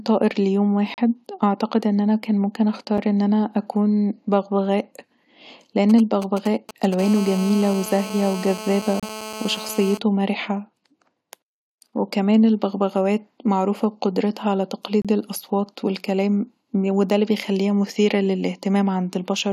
طائر ليوم واحد اعتقد ان انا كان ممكن اختار اكون بغبغاء لان البغبغاء ألوانه جميله وزاهيه وجذابه وشخصيته مرحه وكمان البغبغاوات معروفه بقدرتها علي تقليد الاصوات والكلام وده اللي بيخليها مثيره للإهتمام عند البشر